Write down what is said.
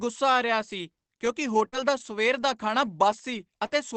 ਗੁੱਸਾ ਆ ਰਿਹਾ ਸੀ ਕਿਉਂਕਿ ਹੋਟਲ ਦਾ ਸਵੇਰ ਦਾ ਖਾਣਾ ਬਾਸੀ ਅਤੇ